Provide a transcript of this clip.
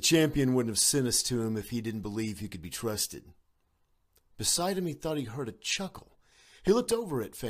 champion wouldn't have sent us to him if he didn't believe he could be trusted. Beside him, he thought he heard a chuckle. He looked over at